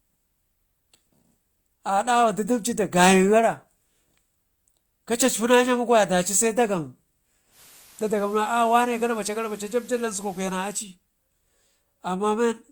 adawa didimai da gayin gara kacacpi na yami kwaya daci se dagamu kagamu nen aa wannen garvaca garvaca ja dlam sukwakwiya na acii, amma men